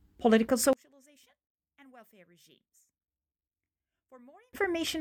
political socialization, and welfare regimes. For more information